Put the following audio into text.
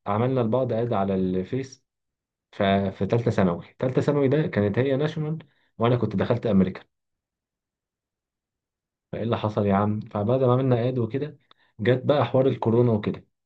عملنا لبعض اد على الفيس ففي تالتة ثانوي تالتة ثانوي ده كانت هي ناشونال وأنا كنت دخلت أمريكان فإيه اللي حصل يا عم فبعد ما عملنا إعداد وكده جت بقى حوار الكورونا وكده